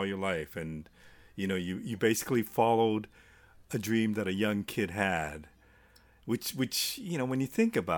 your life, and you know, you you basically followed a dream that a young kid had, which which you know, when you think about